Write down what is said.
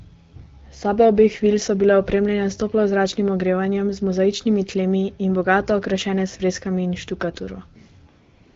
Sobe obeh vil so bile opremljene s toplozračnim ogrevanjem, z mozaičnimi tlemi in bogato okrašene s freskami in štukaturo.